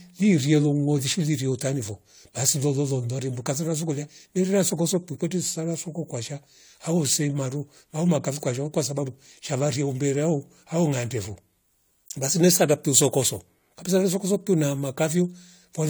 liria luonge sizishiri vio tamivo basi zolozolo ndo rimbuka zefazikulia iri rasokoso pupweti sana soko kwasha usemaru au makavu kwasho kwasabau shava liumbera u au nkandevo basi nesa gaptu sokoso kapisa nzokuzoku kiu namakavyu kwazia